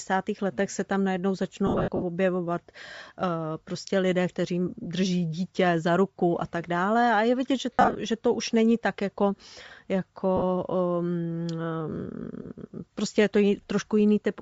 letech se tam najednou začnou jako objevovat uh, prostě lidé, kteří drží dítě za ruku a tak dále a je vidět, že, ta, že to už není tak jako, jako um, um, prostě je to jí, trošku jiný typ